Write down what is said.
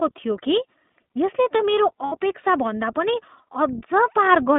थियो कि यसले त मेरो अपेक्षाभन्दा पनि अझ पार